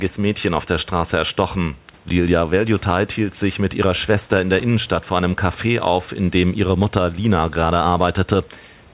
Mädchen auf der Straße erstochen. Lilia Valutite hielt sich mit ihrer Schwester in der Innenstadt vor einem Café auf, in dem ihre Mutter Lina gerade arbeitete.